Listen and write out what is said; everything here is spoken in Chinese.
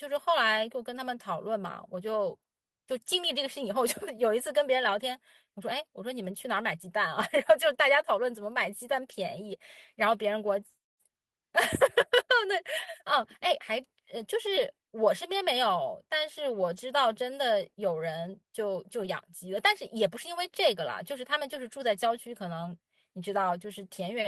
就是后来就跟他们讨论嘛，我就就经历这个事情以后，就有一次跟别人聊天，我说哎，我说你们去哪儿买鸡蛋啊？然后就大家讨论怎么买鸡蛋便宜，然后别人给我对，哦，哎，还呃，就是我身边没有，但是我知道真的有人就就养鸡了，但是也不是因为这个啦，就是他们就是住在郊区，可能你知道，就是田园